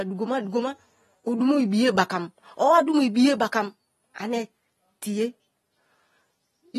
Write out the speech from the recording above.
dugo ma dugoma o du̠mo ibiye bakam or a dumo ibiye bakam or a dumo ibiye bakam ane̠ tu